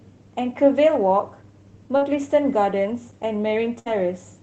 Anchorvale Walk Mugliston Gardens and Merryn Terrace